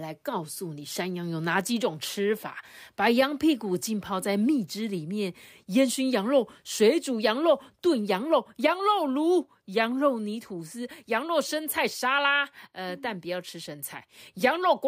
来告诉你山羊有哪几种吃法：把羊屁股浸泡在蜜汁里面，烟熏羊肉、水煮羊肉、炖羊肉、羊肉炉、羊肉泥吐司、羊肉生菜沙拉。呃，但不要吃生菜。羊肉瓜